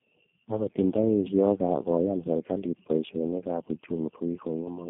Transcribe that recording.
Agot nda estos koyan serikalit baishonikab uchumi kogigogemagis